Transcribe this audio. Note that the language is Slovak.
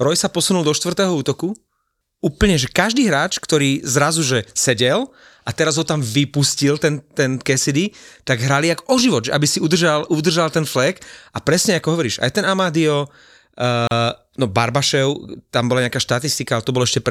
Roy sa posunul do štvrtého útoku úplne, že každý hráč, ktorý zrazu, že sedel a teraz ho tam vypustil ten, ten Cassidy, tak hrali jak o život, že aby si udržal, udržal ten flag a presne ako hovoríš, aj ten Amadio, uh, no Barbašev, tam bola nejaká štatistika, ale to bolo ešte